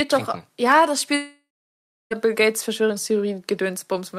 trinken. doch, ja, das spielt Bill Gates Verschwörungstheorie Gedönsbums